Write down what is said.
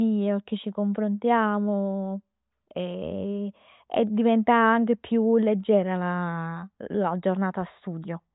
meje pecchè ci confrontiamo e diventa anche più leggera la, la giornata studio.